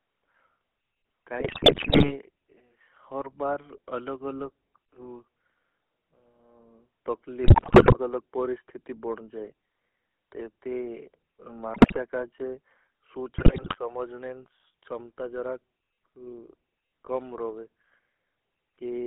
काई छे कि हर बार अलग अलग तकलिप, अलग अलग परिस्थिति बन जाए। तेरे ते मानश्याकाचे सूचने, समजने चम्ता जड़ा कम रहे।